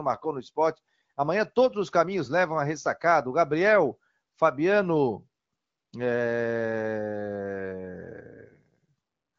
Marcou no Esporte. Amanhã todos os caminhos levam a ressacada. O Gabriel Fabiano. É...